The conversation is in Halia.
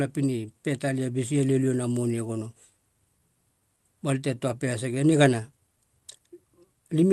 galapien i pe talei bcl e luena monie gono balia te toa pe hasegu, nigana limio